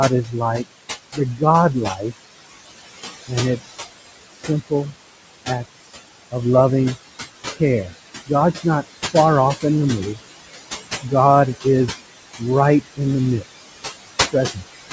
is like, the God life, and it's simple acts of loving care. God's not far off and removed, God is right in the midst, present,